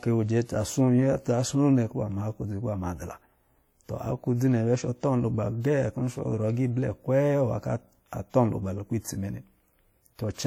ke wejɛ atsa soo, nyɛ tsa soo nnɛ kɔ̄ ba ma aklodzi ma dɔ̄ la aklɔdzi nnɛ a bɛ shɔ tɔ lugba gɛ kɔ̄ nshɔ zɔrɔ a gā iblɛ cwe nwa ka a tɔlugba lukpɛ itsi mɛ anɛ tɔ